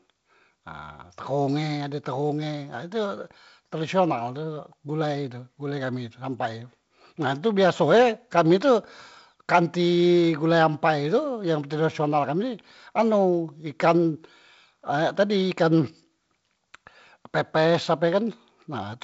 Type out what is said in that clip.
Ha teghong e ade teghong e ha tu tradisional tu gulai tu gulai kami tu ampai tu, ha tu biaso e kami tu kanti gulai ampai tu yang tradisional kami anu ikan kak tadi ikan pepes ape kan, nah